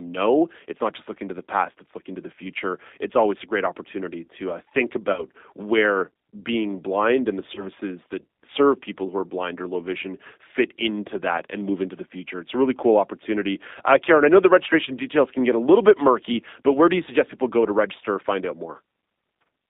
know. It's not just looking to the past, it's looking to the future. It's always a great opportunity to uh, think about where being blind and the services that serve people who are blind or low vision fit into that and move into the future. It's a really cool opportunity. Uh, Karen, I know the registration details can get a little bit murky, but where do you suggest people go to register, find out more?